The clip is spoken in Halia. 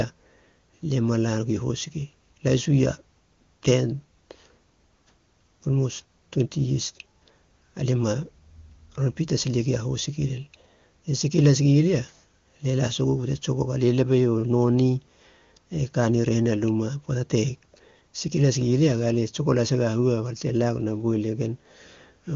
lie ma lagi hosiki, lahisu ia, ten olmos twenty ies. Lie ma ron pita silegi a hosiki, te siki las gi lia, lie la sokög bate tsoke ieg, lie lebe io noni e kane rehina luma, pöata te siki lasgi lia galie tsoko lasega hua balia te lag na boele gen